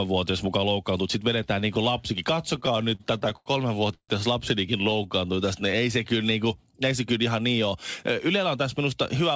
kolmenvuotias mukaan loukkaantuu, sitten vedetään niin kuin lapsikin. Katsokaa nyt tätä kolmenvuotias lapsinikin loukkaantui tästä, niin ei se kyllä, niin kuin, ei se kyllä ihan niin ole. Ylellä on tässä minusta hyvä